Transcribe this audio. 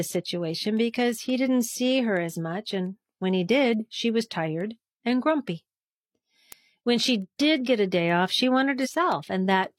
situation because he didn't see her as much, and when he did, she was tired and grumpy. When she did get a day off, she wanted to herself, and that